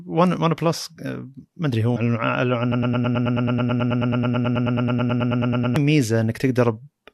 ون ون بلس ما ادري هو اعلنوا عنه ميزه انك تقدر